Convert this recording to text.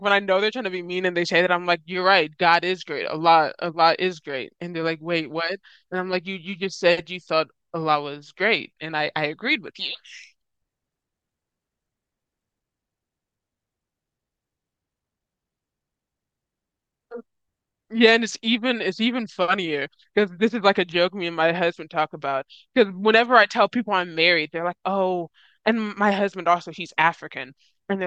when I know they're trying to be mean and they say that, I'm like, "You're right. God is great. Allah, Allah is great." And they're like, "Wait, what?" And I'm like, "You, you just said you thought Allah was great, and I, I agreed with you." Yeah, and it's even, it's even funnier because this is like a joke me and my husband talk about. Because whenever I tell people I'm married, they're like, "Oh," and my husband also, he's African, and they're